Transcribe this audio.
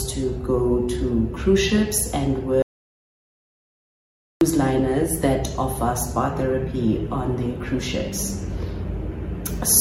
to go to cruise ships and work cruise liners that offer spa therapy on their cruise ships.